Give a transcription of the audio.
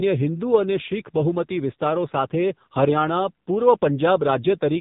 અન્ય હિંદુ અને શીખ બહુમતી વિસ્તારો સાથે હરિયાણા, પૂર્વ પંજાબ રાજ્ય તરીકે